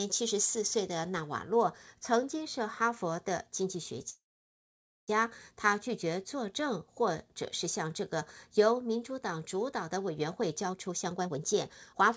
七十四岁的纳瓦洛，曾经是哈佛的经济学家。他拒绝作证，或者是向这个由民主党主导的委员会交出相关文件。华